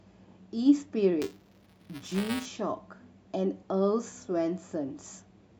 Espirit G Shock and Earl's Swensens